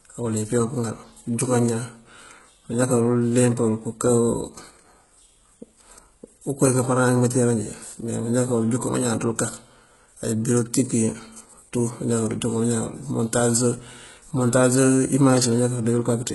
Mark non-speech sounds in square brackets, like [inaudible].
Awul uwí peem pëŋal, kaanjúnk iñaan. Maanjákar uleempërël úunkáa [hesitation] kowí kaapara umiinteera injí. Meenjá koonjúnk bañaan ţël kak ayi eeburotik iyi tu mëënjá koonjúnk bañaan ngul, montase montase imáage. Maanjá kaando ţí